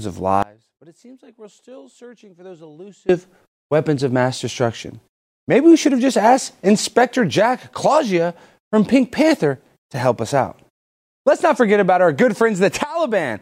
of lives, weapons of mass destruction. Maybe we should have just asked Inspector Jacques Clouseau from Pink Panther to help us out. Let's not forget about our good friends, the Taliban.